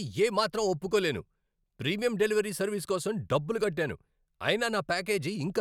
ఏమాత్రం ఒప్పుకోలేను! Premium delivery service కోసం డబ్బులు కట్టాను, అయినా నా ప్యాకేజీ ఇంకా